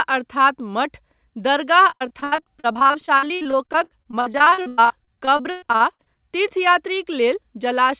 अर्थात मठ, दरगाह अर्थात प्रभावशाली लोकक मजार वा कब्र आ तीर्थयात्रीक लेल जलाशय